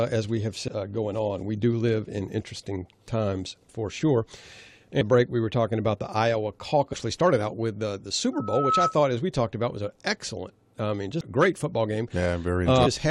as we have said, uh, going on. We do live in interesting times for sure. the break, we were talking about the Iowa caucus. actually started out with the Super Bowl, which I thought, as we talked about, was an excellent. I mean, just great football game. Yeah, very. Um, Just